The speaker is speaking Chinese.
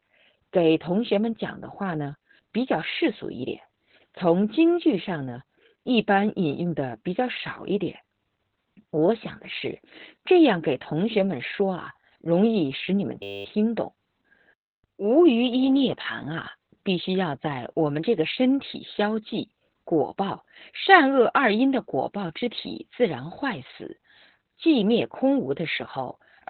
给同学们讲的话呢，比较世俗一点，从京剧上呢，一般引用的比较少一点。我想的是，这样给同学们说啊，容易使你们听懂。无余一涅盘啊，必须要在我们这个身体消寂。果报善恶二因的果报之体自然坏死寂灭空无的时候，